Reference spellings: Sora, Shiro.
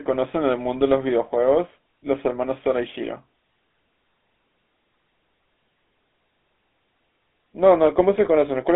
conocen en el mundo de los videojuegos los hermanos Sora y Shiro? No, no, ¿cómo se conocen? ¿Cuál